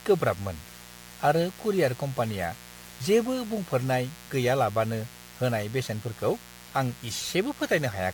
गोब्राबमोन, आरो कुरियार कम्पानिया जेबो बुंफोरनाय गैयालाबानो होनाय बेसेनफोरखौ आं इसेबो फोथायनो